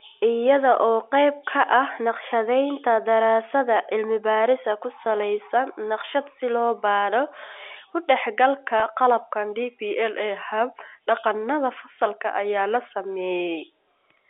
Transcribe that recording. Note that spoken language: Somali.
Iyada oo qayb ka ah naqshadaynta daraasadda, cilmi-baadhis ku salaysan naqshad si loo baadho ku-dhexgalka qalabkan DPL ee hab-dhaqannada fasalka ayaa la sameeyay.